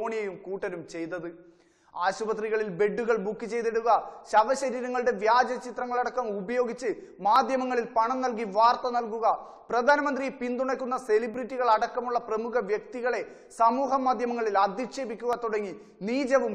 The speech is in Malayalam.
സോണിയയും കൂട്ടരും ചെയ്തത് ആശുപത്രികളിൽ ബെഡുകൾ ബുക്ക് ചെയ്തിടുക ശവശരീരങ്ങളുടെ വ്യാജ ചിത്രങ്ങളടക്കം ഉപയോഗിച്ച് മാധ്യമങ്ങളിൽ പണം നൽകി വാർത്ത നൽകുക പ്രധാനമന്ത്രി പിന്തുണയ്ക്കുന്ന സെലിബ്രിറ്റികൾ അടക്കമുള്ള പ്രമുഖ വ്യക്തികളെ സമൂഹ മാധ്യമങ്ങളിൽ അധിക്ഷേപിക്കുക തുടങ്ങി നീചവും